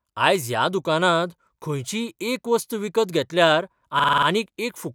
आयज ह्या दुकानांत खंयचीच एक वस्त विकत घेतल्यार आनीक एक